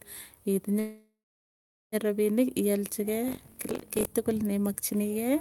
itinye rapinik ialchi kei ki tugul ne makchini gei